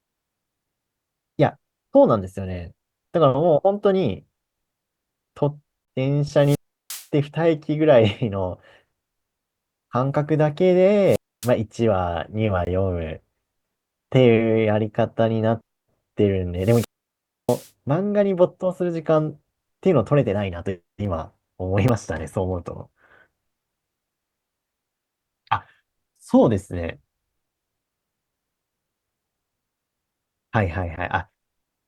いや、そうなんですよね。だからもう本当に、と、電車て二駅ぐらいの間隔だけで、あ1話、2話読むていうやり方になってるんで、漫画に没頭する時間っていうのを取れてないなと今思いましたね、そう思うと。あ、そうですね。はいはいはい。あ、